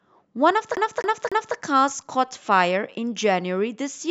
one of the cars caught fire in January this